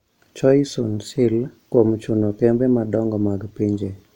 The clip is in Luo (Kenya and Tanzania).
Choi Soon-sil, kuom chuno kembe madongo mag pinje ,